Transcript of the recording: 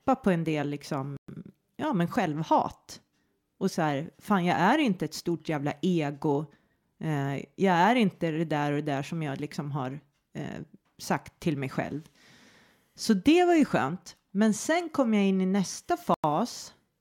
på en del liksom, ja, men självhat. Och så här, fan jag är inte ett stort jävla ego. Eh, jag är inte det där och det där som jag liksom har eh, sagt till mig själv. Så det var ju skönt. Men sen kom jag in i nästa fas.